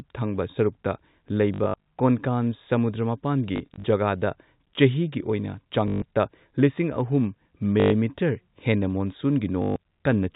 ꯊꯪꯕ ꯁꯔꯨꯛꯇ ꯂꯩꯕ ꯀꯣꯟꯀꯥꯟ ꯁꯃꯨꯗ꯭ꯔ ꯃꯄꯥꯟꯒꯤ ꯖꯒꯥꯗ ꯆꯍꯤꯒꯤ ꯑꯣꯏꯅ ꯆꯥꯡꯆꯠꯇ ꯂꯤꯁꯤꯡ ꯑꯍꯨꯝ ꯃꯤꯜꯂꯤꯃꯤꯇꯔ ꯍꯦꯟꯅ ꯃꯣꯟꯁꯨꯟꯒꯤ ꯅꯣꯡ ꯀꯟꯅ